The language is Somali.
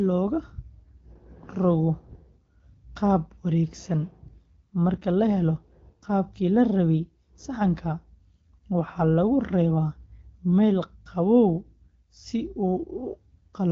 loogu rogo qaab wareegsan, marka la helo qaabkii la rabay saxanka, waxaa lagu reebaa meel qabow si uu u